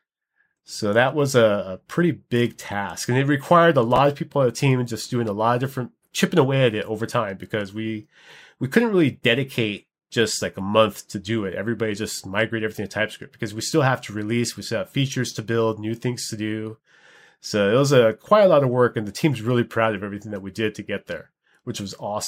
So that was a, a, pretty big task, and it required a lot of people on the team just doing a lot of different chipping away at it over time because we we couldn't really dedicate just like a month to do it. Everybody just migrate everything to TypeScript because we still have to release, we still have features to build, new things to do. So it was a quite a lot of work, and the team's really proud of everything that we did to get there, which was awesome.